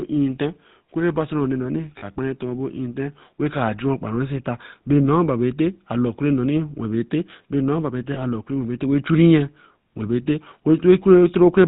ntiten raba tar juan okparanwo so eta. Eton